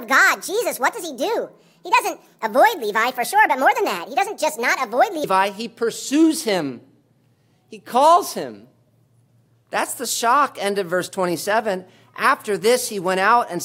of God, Jesus, what does he do? He doesn't avoid Levi for sure, but more than that, he doesn't just not avoid Levi, he pursues him. He calls him. That's the shock, end of verse 27. After this, he went out and